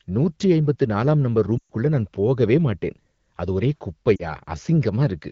நூற்றி ஐம்பத்து நாலாம் நம்பர் ரூமுக்குள்ள நான் போகவே மாட்டேன் அது ஒரே குப்பையா அசிங்கமா இருக்கு.